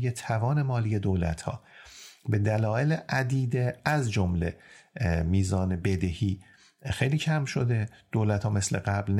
توان مالی دولت ها به دلایل عدیده از جمله میزان بدهی خیلی کم شده دولت ها مثل قبل